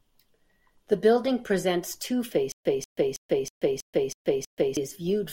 The building presents two faces, is viewed